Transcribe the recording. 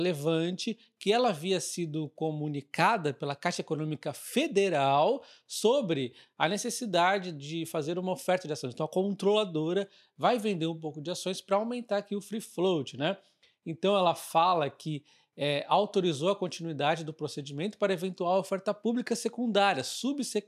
relevante que ela havia sido comunicada pela Caixa Econômica Federal sobre a necessidade de fazer uma oferta de ações. Então a controladora vai vender um pouco de ações para aumentar aqui o free float, né? Então ela fala que é, autorizou a continuidade do procedimento para eventual oferta pública secundária, subsequente